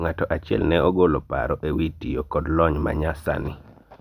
ng'ato achiel ne ogolo paro ewi tiyo kod lony ma nya sani